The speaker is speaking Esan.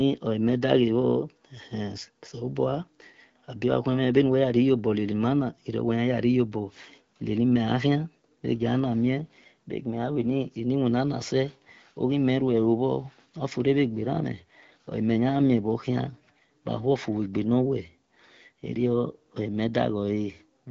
oli me da ghe bhor selobua bhe nu wel yari yoboleli mania irio wel yan ya ri yobor lele. a gja khian bje gia yana mie mhe gieme yalue ni whinase oghime rulo bhor ofire bhe gberame bja hue fubhe ghe nor wel irio olime dagjole